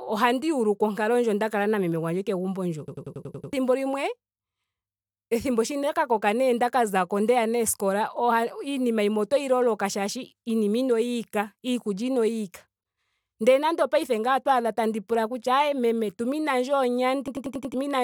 ohandi yuulukwa onkalo ndjoka nda kala na meme gwandje kegumbo ndjo. ethimbo limwe. ethimbo sho nda ka koka nee nda ka zako ndeya kooskola. iinima yimwe otoyi loloka shaashi iinima inoyiika. iikulya inoyiika. Ndee nando opaife ngeyi otwaadha tandi pula kutya aaye meme tuminandje oonyandi. tuminaandje